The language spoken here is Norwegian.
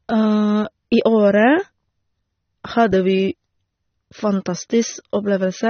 I Åre hadde vi fantastisk opplevelse.